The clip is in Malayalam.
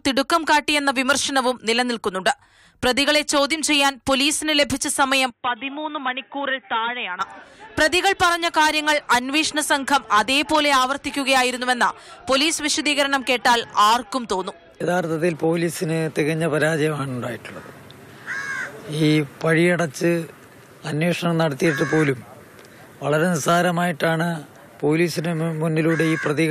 തിടുക്കം കാട്ടിയെന്ന വിമർശനവും നിലനിൽക്കുന്നുണ്ട് പ്രതികളെ ചോദ്യം ചെയ്യാൻ പോലീസിന് ലഭിച്ച സമയം പതിമൂന്ന് മണിക്കൂറിൽ താഴെയാണ് പ്രതികൾ പറഞ്ഞ കാര്യങ്ങൾ അന്വേഷണ സംഘം അതേപോലെ ആവർത്തിക്കുകയായിരുന്നുവെന്ന പോലീസ് വിശദീകരണം കേട്ടാൽ ആർക്കും തോന്നും യഥാർത്ഥത്തിൽ പോലീസിന് തികഞ്ഞ പരാജയമാണ് ഉണ്ടായിട്ടുള്ളത് ഈ പഴിയടച്ച് അന്വേഷണം നടത്തിയിട്ട് പോലും വളരെ നിസ്സാരമായിട്ടാണ് പോലീസിന് മുന്നിലൂടെ ഈ പ്രതികൾ